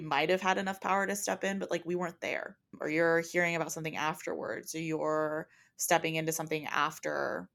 might have had enough power to step in but like we weren't there or you're hearing about something afterwards or you're stepping into something after